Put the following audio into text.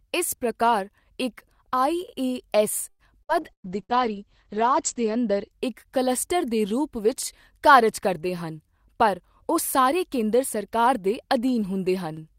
ਇਸ ਪ੍ਰਕਾਰ ਇੱਕ ਆਈ.ਏ.ਐੱਸ. ਪਦਅਧਿਕਾਰੀ ਰਾਜ ਦੇ ਅੰਦਰ ਇੱਕ ਕਲੱਸਟਰ ਦੇ ਰੂਪ ਵਿੱਚ ਕਾਰਜ ਕਰਦੇ ਹਨ ਪਰ ਉਹ ਸਾਰੇ ਕੇਂਦਰ ਸਰਕਾਰ ਦੇ ਅਧੀਨ ਹੁੰਦੇ ਹਨ।